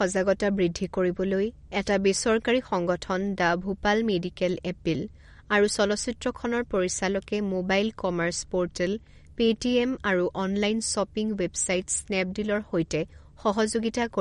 সজাগতা বৃদ্ধি কৰিবলৈ, এটা বেচৰকাৰী সংগঠন দ্য ভূপাল মেডিকেল এপীল, আৰু চলচ্চিত্ৰখনৰ পৰিচালকে মোবাইল কমাৰ্চ পৰ্টেল পেটিএম আৰু অনলাইন শ্বপিং ৱেবছাইট স্নেপডিলৰ সৈতে সহযোগিতা